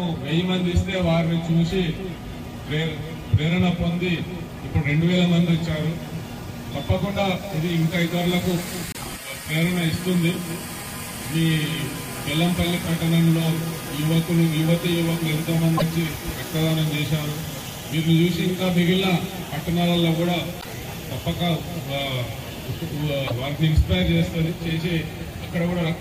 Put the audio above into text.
వెయ్యి మంది ఇస్తే వారిని చూసి ప్రేరణ పొంది ఇప్పుడు రెండు మంది వచ్చారు తప్పకుండా ఇది ఇంకా ఇతరులకు ప్రేరణ ఇస్తుంది మీ బెల్లంపల్లి పట్టణంలో యువకులు యువతి యువకులు ఎంతోమంది వచ్చి రక్తదానం చేశారు మీరు చూసి ఇంకా మిగిలిన పట్టణాలలో కూడా తప్పక వారిని ఇన్స్పైర్ చేస్తుంది చేసి అక్కడ కూడా